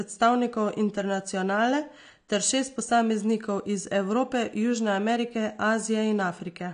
predstavnikov Internacionale ter šest posameznikov iz Evrope, Južne Amerike, Azije in Afrike.